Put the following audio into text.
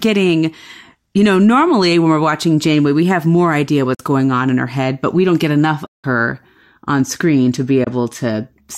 getting you know normally when we're watching janeway we have more idea what's going on in her head but we don't get enough her on screen to be able to